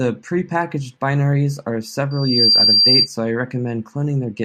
The prepackaged binaries are several years out of date, so I recommend cloning their git